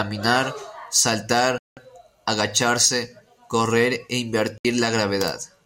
caminar, saltar, agacharse, correr e invertir la gravedad.